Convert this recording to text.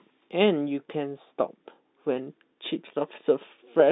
and you can't stop when chips are for served fresh